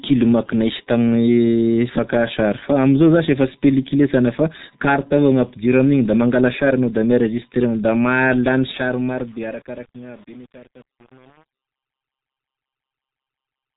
mako gn'ahisy tamigne fakà sary, fa amizao zasy efa sy pelikily esana fa carte avao gn'ampidira amin'igny da mangala sary anao da mi-enregistrer da mahalany sary maro be arakaraky gn'abene carte ampidirinao amign'ao e gna e